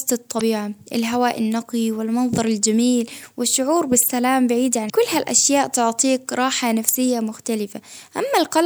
الطبيعة، الهواء النقي، والمنظر الجميل، والشعور بالسلام بعيدا عن كل هالأشياء، تعطيك راحة نفسية مختلفة، أما القلعة